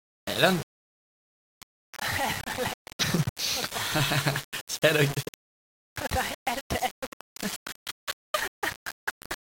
Allan? Sagde du ikke det? Nej, alt det andet.